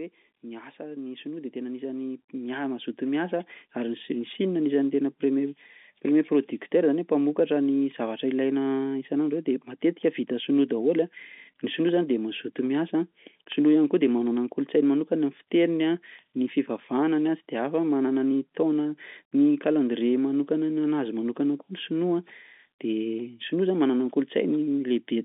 hoe miasa. Ny sinoa dia tena anisan'ny mazoto miasa, ary i Sina anisany premier producteur, izany hoe mpamokatra, ny zavatra ilaina isan'andro de matetika vita sinoa daholo, ny sinoa zany dia mazoto miasa, ny sinoa ihany koa dia manana ny kolontsainy manokana, ny fiteniny, ny fivavahana ny azy dia hafa, manana ny taona, ny kalendrie manokana ny an'azy manokana koa ny sinoa an, dia ny sinoa zany manana ny kolontsainy, lehibe